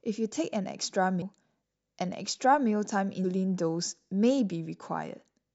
if you take an extra meal an extra mealtime insulin dose may be required